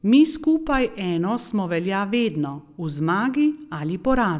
Mi skupaj eno smo velja vedno, v zmagi ali porazu.